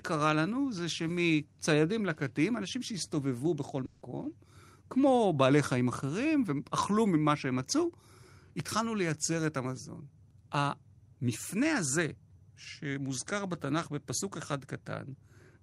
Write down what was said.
שקרה לנו זה שמציידים לקטים, אנשים שהסתובבו בכל מקום, כמו בעלי חיים אחרים, ואכלו ממה שהם מצאו, התחלנו לייצר את המזון. המפנה הזה, שמוזכר בתנ"ך בפסוק אחד קטן,